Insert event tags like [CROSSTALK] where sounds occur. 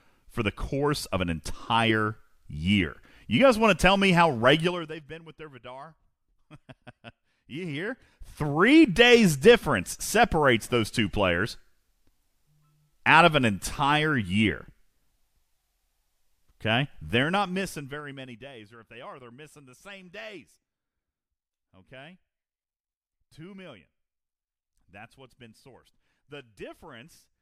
for the course of an entire year. You guys want to tell me how regular they've been with their Vidar? [LAUGHS] you hear? Three days difference separates those two players out of an entire year. Okay? They're not missing very many days, or if they are, they're missing the same days. Okay? 2 million. That's what's been sourced. The difference